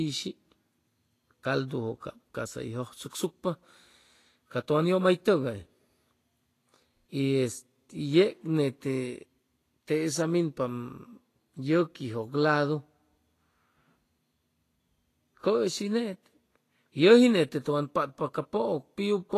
pishi caldu ca'sa hʉy jʉjchʉcsucpa ca tʉwan yʉmʉ tʉgay y yeg nete tesa minpaam yʉquiqjʉ ladu cʉshi nete yʉji nete tʉwan patpa ca pʉʉk piu